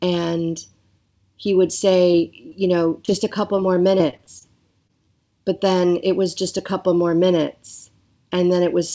And he would say, you know, just a couple more minutes. But then it was just a couple more minutes. And then it was